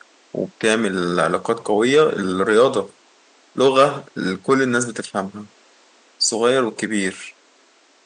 وبتعمل علاقات قوية الرياضة لغة كل الناس بتفهمها الصغير والكبير